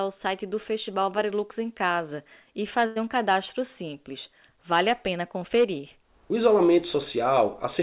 o site do Festival Varilux em Casa e fazer um cadastro simples. Vale a pena conferir. O isolamento social